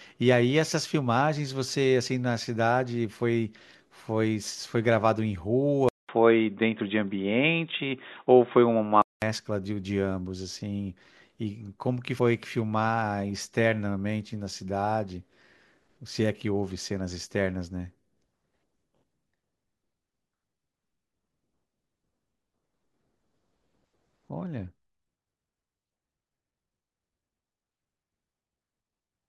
E aí essas filmagens, você assim na cidade foi foi foi gravado em rua, foi dentro de ambiente ou foi um, uma mescla de, de ambos assim? E como que foi que filmar externamente na cidade? Se é que houve cenas externas, né? Olha,